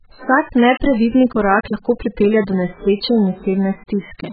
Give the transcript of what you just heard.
Vsak neprevidni korak lahko pripelje do nesreče in osebne stiske.